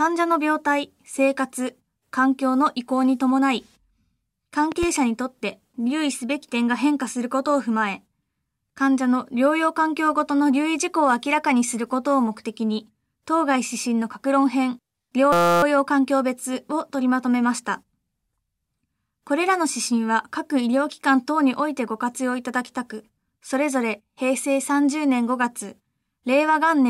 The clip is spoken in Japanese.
患者の病態、生活、環境の移行に伴い、関係者にとって留意すべき点が変化することを踏まえ、患者の療養環境ごとの留意事項を明らかにすることを目的に、当該指針の各論編、療養環境別を取りまとめました。これらの指針は各医療機関等においてご活用いただきたく、それぞれ平成30年5月、令和元